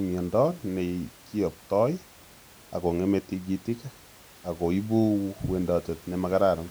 myondo nekiyoptoi akong'eme tigitik ako ibu wendoet nemakararan